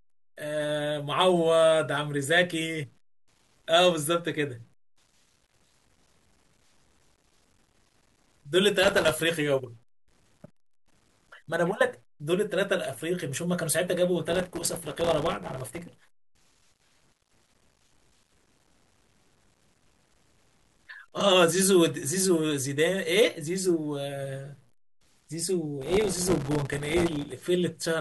آه، معوض عمرو زكي اه بالظبط كده دول الثلاثه الافريقي يابا ما انا بقول لك دول الثلاثه الافريقي مش هم كانوا ساعتها جابوا ثلاث كؤوس افريقيه ورا بعض على ما افتكر اه زيزو زيزو زيدان ايه زيزو آه زيزو ايه وزيزو الجون كان ايه الفيلم اللي اتشهر